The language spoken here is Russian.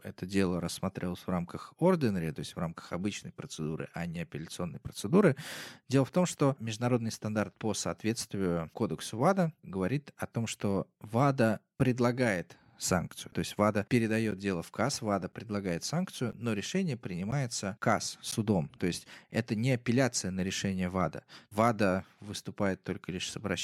это дело рассматривалось в рамках орденери, то есть в рамках обычной процедуры, а не апелляционной процедуры, дело в том, что международный стандарт по соответствию кодексу ВАДА говорит о том, что ВАДА предлагает санкцию. То есть ВАДА передает дело в КАС, ВАДА предлагает санкцию, но решение принимается КАС, судом. То есть это не апелляция на решение ВАДА. ВАДА выступает только лишь с